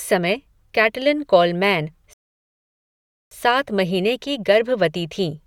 समय Caitlin Coleman सात महीने की गर्भवती थी।